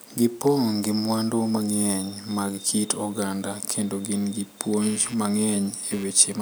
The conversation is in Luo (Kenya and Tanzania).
Gipong' gi mwandu mang’eny mag kit oganda kendo gin gi puonj mang’eny e weche